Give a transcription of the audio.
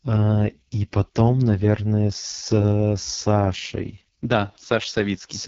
А, и потом, наверное, с Сашей. Да, Саша Савицкий.